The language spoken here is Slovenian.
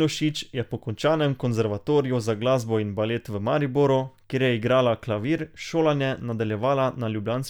Milošič je po končanem Konservatoriju za glasbo in balet v Mariboru, kjer je igrala klavir, šolanje nadaljevala na ljubljanski